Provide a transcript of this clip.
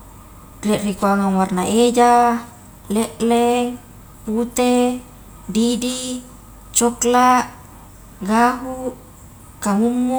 rie ni kua warna eja, lelleng, pute, didi, cokla, gahu, kamumu,